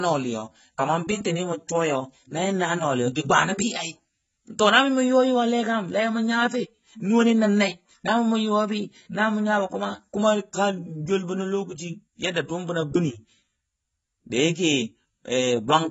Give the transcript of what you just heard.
nɔɔli yau kamarbɨntən ni mʊ suwai yau nan na nɔɔli ja gwa nə bɨ ai to la mimʊ yuwa yuwal lekam la yamʊ nya fe. lamʊ yuwa bi la mʊ nya bo kuma joul bəno lokaci ni dʊʊm bə gʊnida yake bwantəma